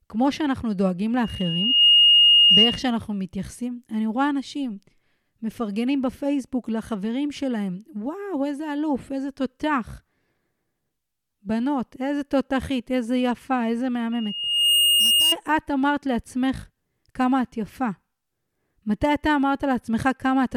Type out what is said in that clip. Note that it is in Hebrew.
כמו שאנחנו דואגים לאחרים, באיך שאנחנו מתייחסים, אני רואה אנשים מפרגנים בפייסבוק לחברים שלהם, וואו, איזה אלוף, איזה תותח. בנות, איזה תותחית, איזה יפה, איזה מהממת. מתי את אמרת לעצמך כמה את יפה? מתי אתה אמרת לעצמך כמה אתה